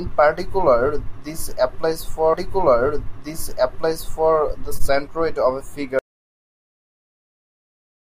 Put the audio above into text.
In particular this applies for the centroid of a figure,